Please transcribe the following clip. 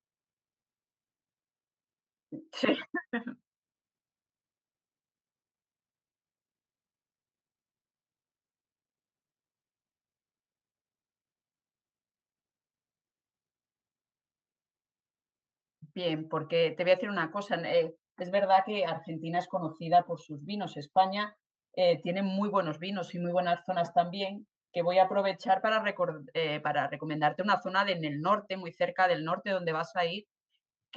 Bien, porque te voy a decir una cosa. eh, es verdad que Argentina es conocida por sus vinos. España eh, tiene muy buenos vinos y muy buenas zonas también, que voy a aprovechar para, recor- eh, para recomendarte una zona de- en el norte, muy cerca del norte, donde vas a ir,